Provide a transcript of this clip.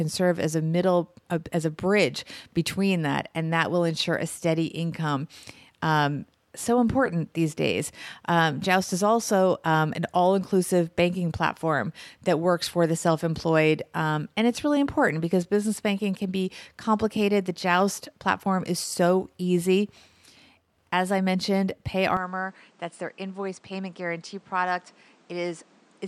can serve as a middle, as a bridge between that, and that will ensure a steady income um, so important these days. Um, Joust is also um, an all inclusive banking platform that works for the self employed. Um, and it's really important because business banking can be complicated. The Joust platform is so easy. As I mentioned, Pay Armor, that's their invoice payment guarantee product. It is